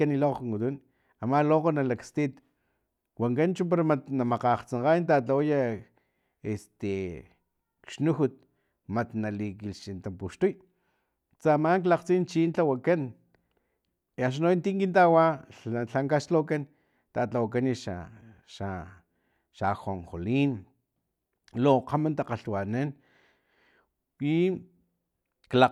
lokg kunkutun ama lokg nalakstit wankan chu para namakgakgtsankgay tatlawaya este xnujut mat nali lakxintapuxtuy tsaman klakgtsin chin lhawakan i axni tino kin tawa lhan kaxlhawakan tatlawakan xa xa xa anjonjolin lo kgama takgalhwanan i